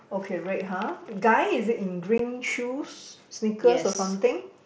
okay red ha guy is it in green shoes sneakers or something